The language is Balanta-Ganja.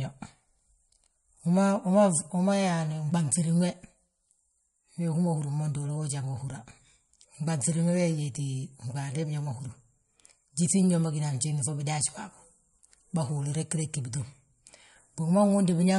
mo, wi ma yaani nɓanŧirin we, húma huírin mo nduulu, we janga húra, nɓanŧir wee wéeti nɓande we biñaŋ ma húru. Gyíŧin yo ma gíni a njiŋni fo bidaaj waabo, bà huulu régiregi bitów, bigima nwundi biñaŋ